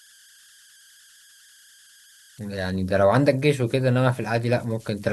يعني ده لو عندك جيش وكده انما في العادي لا ممكن